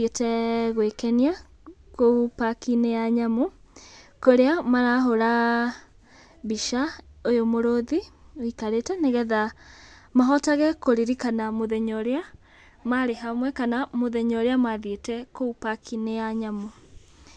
mathiĩte gwikenia, kũu park-inĩ ya nyamũ kũrĩa marahũra mbica, ũyũ mũrũthi wũikarĩte, nĩgetha mahotage kũririkana mũthenya ũrĩa marĩ hamwe kana mũthenya ũrĩa mathiĩte kũu park-inĩ ya nyamũ.